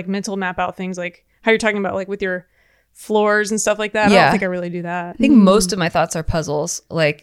mental map out things like, how you're talking about like with your floors and stuff like that. Yeah. I don't think I really do that. I think mm. most of my thoughts are puzzles, like